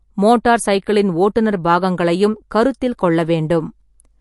Motor சைக்கிளின் ஓட்டுநர் பாகங்களையும் கருத்தில் கொள்ள வேண்டும்.